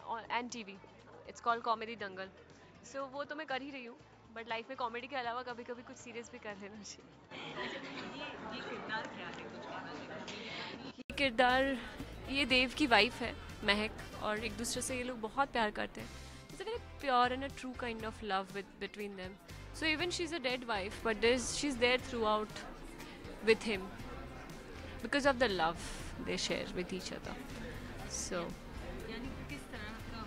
on and TV. It's called Comedy Dangal. So wo to मैं कर ही रही हूँ बट लाइफ में कॉमेडी के अलावा कभी कभी कुछ सीरियस भी कर लेना चाहिए ये किरदार ये देव की वाइफ है महक और एक दूसरे से ये लोग बहुत प्यार करते हैं it's a very pure and a true kind of love with between them so even she is a dead wife but there she is there throughout with him because of the love they share with each other so